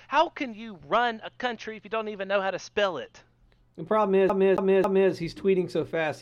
How can you run a country if you don't even know how to spell it? The problem is he's tweeting so fast.